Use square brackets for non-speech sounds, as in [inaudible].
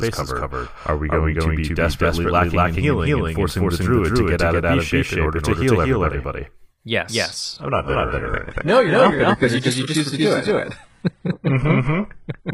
bases covered? Are we going to be desperately lacking in healing and forcing the druid to get out of B shape in order to heal everybody? Yes. I'm not bitter or anything. No, you're not bitter because you just refuse to do it. [laughs] mm-hmm.